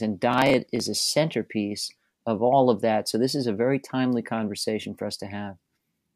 And diet is a centerpiece of all of that. So, this is a very timely conversation for us to have.